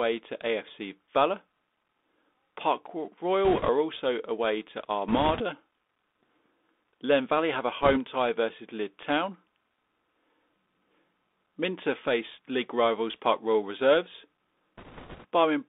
away to AFC Valour. Park Royal are also away to Armada. Len Valley have a home tie versus Lydd Town. Minter face league rivals Park Royal Reserves. Barming